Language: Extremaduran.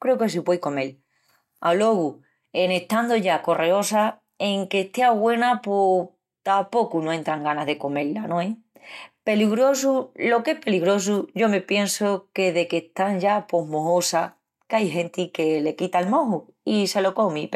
creu que se puei comel. Alogu, en estandu ya correosa, enque estea güena pos tapocu no entran ganas de comé-la, no es? Peligrosu lo qu'es peligrosu, yo me piensu qu'es deque están ya pós mohosas, qu'ai genti que le quita el mohu i se lo comi